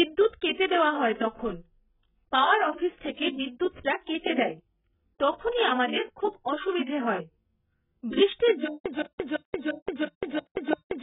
বিদ্যুৎ কেটে দেওয়া হয় তখন। পাওয়ার অফিস থেকে বিদ্যুৎটা কেটে দেয় তখনই আমাদের খুব অসুবিধে হয়, বৃষ্টির